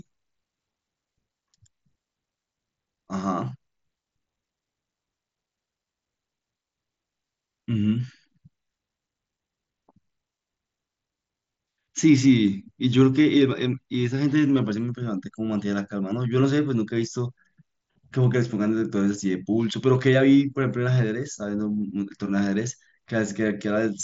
ajá. Sí, sí, y yo creo que eh, em- y esa gente me parece muy impresionante cómo mantiene la calma, ¿no? Yo no sé, pues nunca he visto como que les pongan detectores así de pulso, pero que ya vi, por ejemplo, en ajedrez, estaba viendo un, un torneo de ajedrez, que, es- que, que ahora se